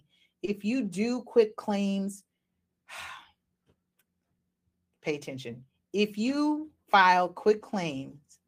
if you do quit claims pay attention if you file quit claims